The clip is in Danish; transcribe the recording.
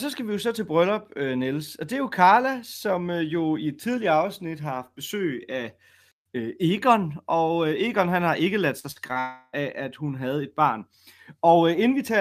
så skal vi jo så til bryllup, øh, Niels. Og det er jo Carla, som øh, jo i et tidligere afsnit har haft besøg af øh, Egon, og øh, Egon han har ikke ladt sig skræmme af, at hun havde et barn. Og øh, inden vi taler